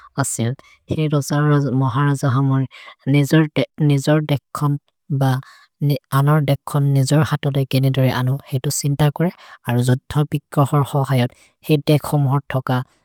असिल्। हेइ रोज मोह रोज हमर् निजोर् देखोन् ब अनर् देखोन् निजोर् हतोले गेनेदरे अनु। हेतु सिन्त कुरे अरो जोद्धबि कहोर् हो हयत् हेइ देखो मोर् थोक।